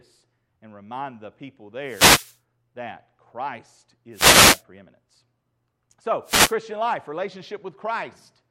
this and remind the people there that Christ is to have preeminence. So, Christian life, relationship with Christ.